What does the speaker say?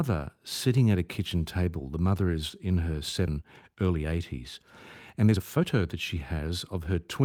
mother sitting at a kitchen table. The mother is in her 70s, even early 80s. And there's a photo that she has of her twin